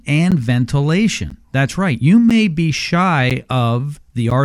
and ventilation. That's right, you may be shy of the